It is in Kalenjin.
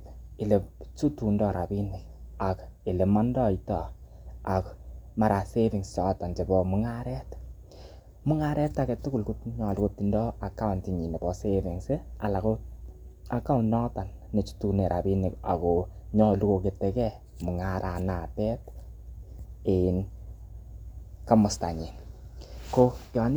ele chutundo rabinik ak ole mondoito ak mara savings choto chebo mung'aret. Mung'aret age tugul konyolu kotindo account inyin nebo savings anan ko account noton nechutunen rabinik ago nyolu ko ketekei mung'aranotet en komostanyin. ko yan